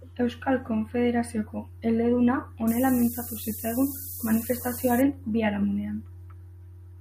Euskal Konfederazioko eleduna honela mintzatu zitzaigun manifestazioaren biharamunean.